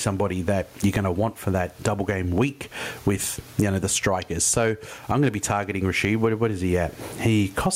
somebody that you're going to want for that double game week with you know the strikers. So I'm going to be targeting Rashid. What, what is he at? He costs